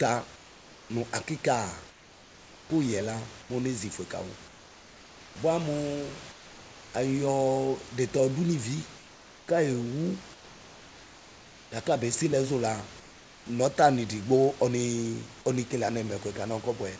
nu akikɛa kuyɛla moneʒi fue kuωa; bua mu ayɔɔ detaɔɔ du nivi, kayowu lakabe siliɛʒu la, nɔta anidigbo ɔnii ɔnikele anɛmɛkʋɛ kana kɔbʋɛ.